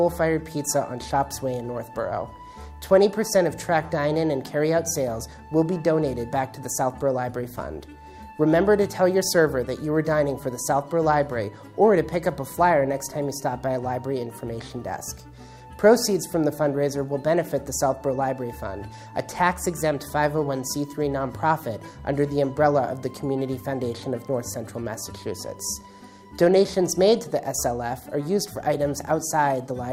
Fired Pizza on Shops Way in Northborough. 20% of track dine-in and carry-out sales will be donated back to the Southborough Library Fund. Remember to tell your server that you are dining for the Southborough Library or to pick up a flyer next time you stop by a library information desk. Proceeds from the fundraiser will benefit the Southborough Library Fund, a tax-exempt 501c3 nonprofit under the umbrella of the Community Foundation of North Central Massachusetts. Donations made to the SLF are used for items outside the